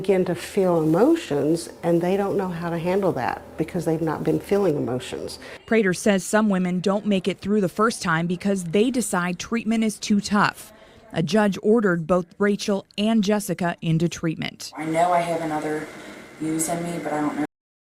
begin to feel emotions and they don't know how to handle that because they've not been feeling emotions. Prater says some women don't make it through the first time because they decide treatment is too tough. A judge ordered both Rachel and Jessica into treatment. I know I have another use in me, but I don't know another